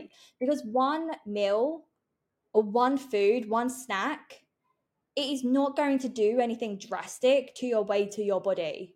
because one meal or one food one snack it is not going to do anything drastic to your weight to your body